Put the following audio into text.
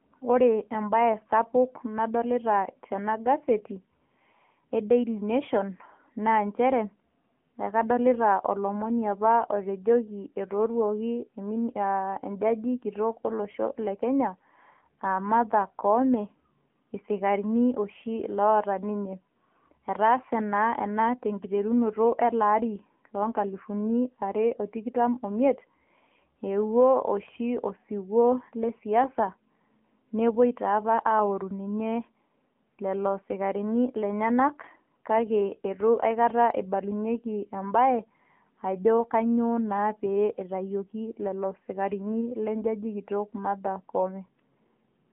ore embaye sapuk nadolita tena gaseti e daily nation naa nchere kadolita olomoni apa otejoki apa etooruoki enjaji kitok olosho le kenya aa Martha koome isikarini oshi oota ninye etaase naa ena tenkiterunoto ele ari loo nkalifuni are o tikitam omiet eewuo oshi osiwuo lesiasa nepuoi taapa aoru ninye lelo sikarini lenyenak kake eitu aikata ibalunyieki embae ajo kanyio naa pee itayioki lelo sikarini lenjaji kitok Martha koome.